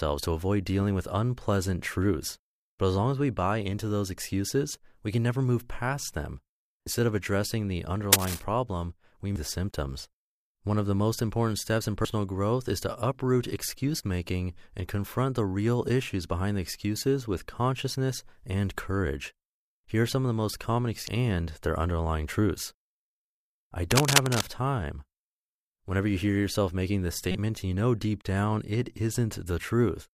ourselves to avoid dealing with unpleasant truths. But as long as we buy into those excuses, we can never move past them. Instead of addressing the underlying problem, we the symptoms. One of the most important steps in personal growth is to uproot excuse making and confront the real issues behind the excuses with consciousness and courage. Here are some of the most common excuses and their underlying truths. I don't have enough time. Whenever you hear yourself making this statement, you know deep down it isn't the truth.